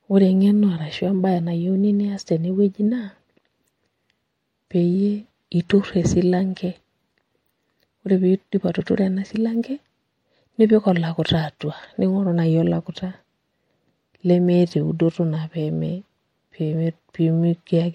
Ore eng'eno arashu embaye nayieuni nias tenewueji naa pee iturr esilanke ore pee iindip atuturo ena silanke nipik olakuta atua ning'oru naai olakuta lemeeta eudoto naa pee me kiyaki